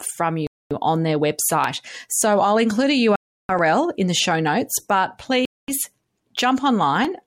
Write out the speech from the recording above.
from you on their website. So I'll include a URL in the show notes, but please jump online,